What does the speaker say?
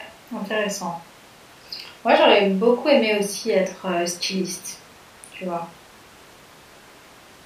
intéressant. Moi, j'aurais beaucoup aimé aussi être euh, styliste, tu vois.